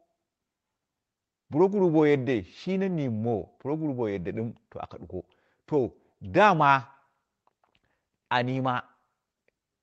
proguru bo yadde shi au nimmaw, proguru bo yadde dim aka duko, to gama an yima